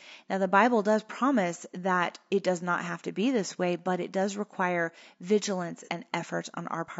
Now, the Bible does promise that it does not have to be this way, but it does require vigilance and effort on our